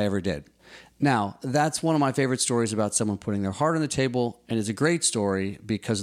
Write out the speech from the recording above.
ever did. Now, that's one of my favorite stories about someone putting their heart on the table. And it's a great story because of